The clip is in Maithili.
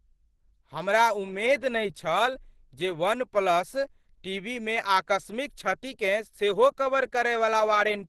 हमरा उम्मेद नहि छल जे वन प्लस टीवीमे आकस्मिक क्षतिकेँ सेहो कवर करयवला वारन्टी